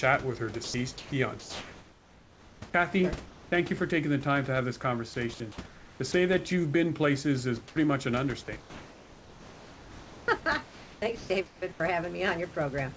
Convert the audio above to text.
chat with her deceased fiance. Kathy, okay. thank you for taking the time to have this conversation. To say that you've been places is pretty much an understatement. Thanks, David, for having me on your program.